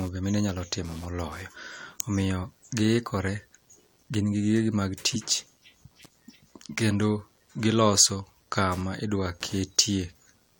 be mine nyalo timo moloyo omiyo giikore gi gige gi mag tich kendo giloso kama idwa ketie